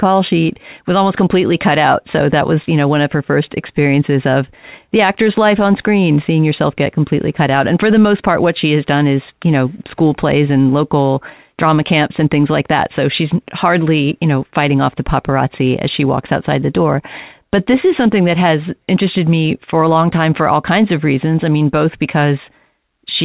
call sheet, was almost completely cut out. So that was, you know, one of her first experiences of the actor's life on screen, seeing yourself get completely cut out. And for the most part, what she has done is, you know, school plays and local drama camps and things like that. So she's hardly, you know, fighting off the paparazzi as she walks outside the door. But this is something that has interested me for a long time for all kinds of reasons. I mean, both because she